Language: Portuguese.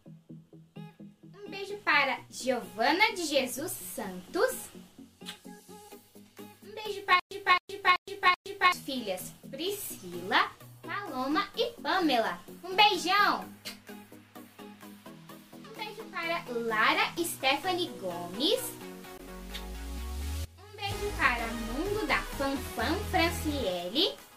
Um beijo para Giovana de Jesus Santos. Um beijo para filhas, Priscila, Paloma e Pamela. Um beijão! para Lara Stephanie Gomes. Um beijo para Mundo da Fanfan Franciele.